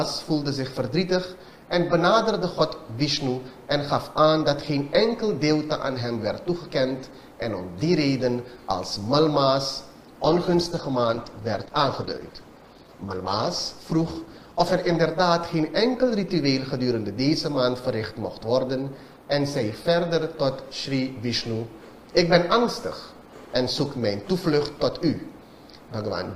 voelde zich verdrietig en benaderde God Vishnu en gaf aan dat geen enkel deelte aan hem werd toegekend en om die reden als Malmaas, ongunstige maand, werd aangeduid. Malmaas vroeg of er inderdaad geen enkel ritueel gedurende deze maand verricht mocht worden en zei verder tot Sri Vishnu, ik ben angstig en zoek mijn toevlucht tot u. Bhagavan